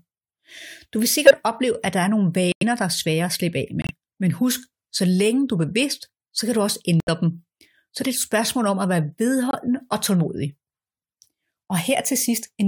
Du vil sikkert opleve, at der er nogle vaner, der er svære at slippe af med. Men husk, så længe du er bevidst, så kan du også ændre dem. Så det er et spørgsmål om at være vedholdende og tålmodig. Og her til sidst en